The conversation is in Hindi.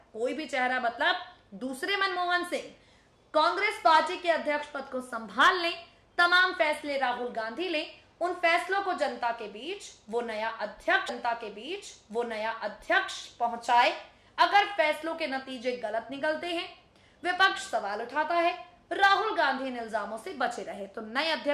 कोई भी चेहरा मतलब दूसरे मनमोहन सिंह कांग्रेस पार्टी के अध्यक्ष पद को संभाल लें तमाम फैसले राहुल गांधी लें उन फैसलों को जनता के बीच वो नया अध्यक्ष पहुंचाए अगर फैसलों के नतीजे गलत निकलते हैं विपक्ष सवाल उठाता है राहुल गांधी इन इल्जामों से बचे रहे तो नए अध्यक्ष